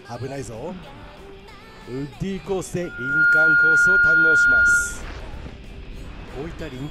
危ないぞウッディコースで林間コースを堪能しますこういった林